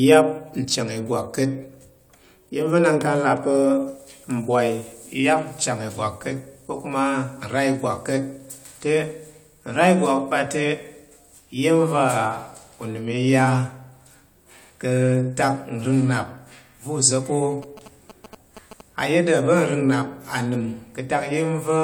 Iya̱m achang ìgwak le iya̱m va̱ nak kang nlà pa̱ mbwai iyap nchang i gwala ka̱t ko kuma te nra ìgwak pa̱ te. Iya̱m va̱ unəm iya ka̱ atak nrəng nal va̱ uza̱ ko ayada va̱ nrəng nnap anəm ka̱ atak iya̱m va̱